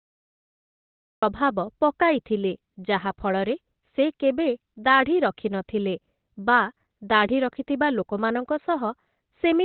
ଉପରେ ପ୍ରଭାବ ପକାଇଥିଲେ ଯାହା ଫଳେ ସେ କେବେ ଦାଢ଼ି ରଖି ନଥିଲେ, ବା ଦାଢ଼ି ରଖିଥିବା ଲୋକମାନଙ୍କ ସହ ସେମିତି